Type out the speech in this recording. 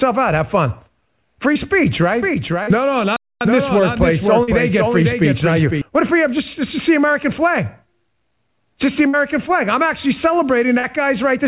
yourself out. Have fun. Free speech, right? No, no, not in this workplace. Only they get free speech, not you. What if we have just, just the American flag? Just the American flag. I'm actually celebrating that guy's right to